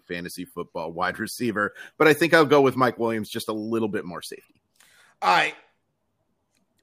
fantasy football wide receiver, but I think I'll go with Mike Williams just a little bit more safety. All right,